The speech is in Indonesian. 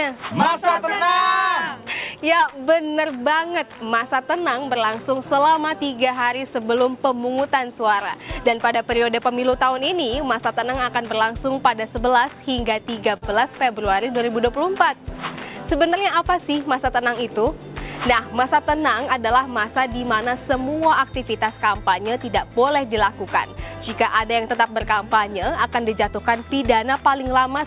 Masa tenang! Ya, bener banget. Masa tenang berlangsung selama tiga hari sebelum pemungutan suara. Dan pada periode pemilu tahun ini, masa tenang akan berlangsung pada 11 hingga 13 Februari 2024. Sebenarnya apa sih masa tenang itu? Nah, masa tenang adalah masa di mana semua aktivitas kampanye tidak boleh dilakukan. Jika ada yang tetap berkampanye, akan dijatuhkan pidana paling lama